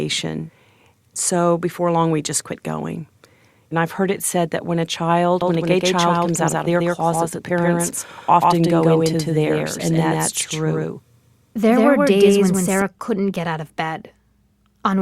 congregation. So before long, we just quit going. And I've heard it said that when a child, when a gay child comes out of their closet, the parents often go into theirs, and that's true. There were days when Sara couldn't get out of bed. On